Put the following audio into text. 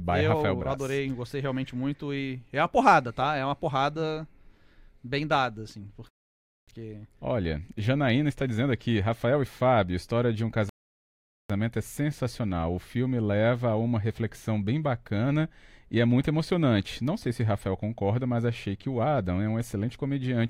by eu Rafael Braz. Eu adorei, gostei realmente muito e é uma porrada, tá? É uma porrada bem dada, assim, porque. Olha, Janaína está dizendo aqui, Rafael e Fábio, história de um casamento é sensacional. O filme leva a uma reflexão bem bacana e é muito emocionante. Não sei se Rafael concorda, mas achei que o Adam é um excelente comediante.